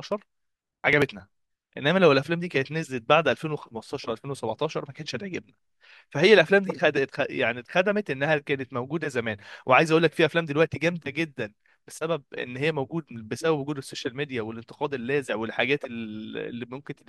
عجبتنا انما لو الافلام دي كانت نزلت بعد 2015 2017 ما كانتش هتعجبنا فهي الافلام دي خد... اتخ- يعني اتخدمت انها كانت موجوده زمان وعايز اقول لك في افلام دلوقتي جامده جدا بسبب ان هي موجود بسبب وجود السوشيال ميديا والانتقاد اللاذع والحاجات ال- اللي ممكن